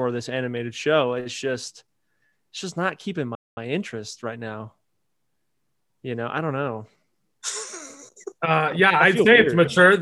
this animated show. It's just it's just not keeping my interest right now. You know I don't know. Uh, yeah, I'd say weird. it's mature.